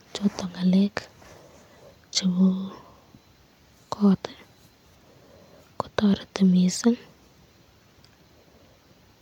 ngalekab chebo kot kotareti mising ,